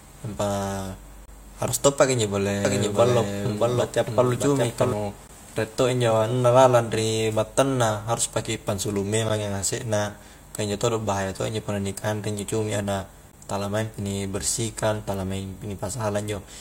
nampa harus toppa ki injo ballo batea pallu cumi ka nu riek todo injo anunna lalang ri battanna harus paki pansulu memang iya ngasek na, ka injo todo bahaya todo punna ni kanre unjo cumi a na tala maing pi ni bersihkan tala maing pi ni pasala injo